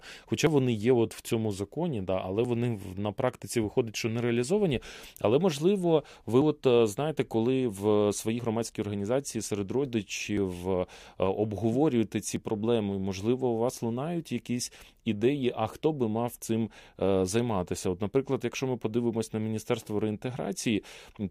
Хоча вони є от в цьому законі, да але вони на практиці виходить, що не реалізовані. Але можливо, ви от е, знаєте, коли в своїй громадській організації серед родичів е, обговорюєте ці проблеми, можливо, у вас лунають якісь ідеї, а хто би мав цим е, займатися? От, наприклад, якщо ми подивимось на міністерство реінтеграції,